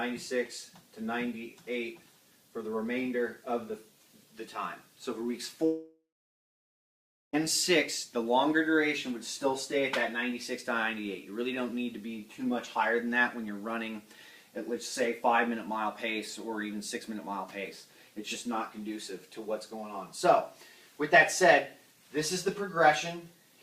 96 to 98 for the remainder of the, the time. So for weeks four, and six, the longer duration would still stay at that 96 to 98. You really don't need to be too much higher than that when you're running at, let's say, five minute mile pace or even six minute mile pace. It's just not conducive to what's going on. So, with that said, this is the progression